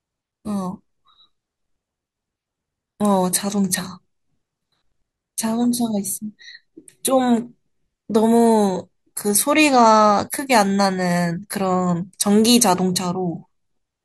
어, 어, 자동차. 자동차가 있어. 좀 너무 그 소리가 크게 안 나는 그런 전기 자동차로